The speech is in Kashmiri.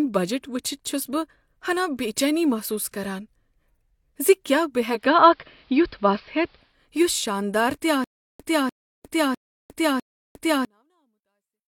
بجٹ وچھتھ چھس بہ ہناہ بےچینی محسوس کران ز کیاہ بہٕ ہیکا اکھ یتھ وَس ہیتھ یس شاندار تہ بناونہٕ آمت آسہ۔